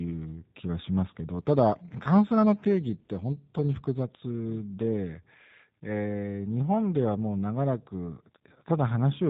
いう気はしますけどただカウンセラーの定義って本当に複雑で。えー、日本ではもう長らくただ話を